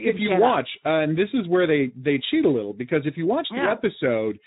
if you watch, uh, and this is where they they cheat a little because if you watch the yeah. episode,